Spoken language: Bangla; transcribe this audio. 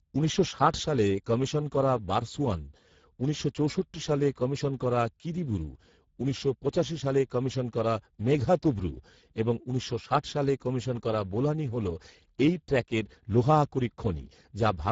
উনিশশো ষাট সালে কমিশন করা বারসুয়ান, উনিশশো চৌষট্টি সালে কমিশন করা কিরিবুরু, উনিশশো পঁচাশি সালে কমিশন করা মেঘহাতুবুরু এবং উনিশশো ষাট সালে কমিশন করা বোলানি হল এই ট্র্যাকের লোহা আকরিক খনি যা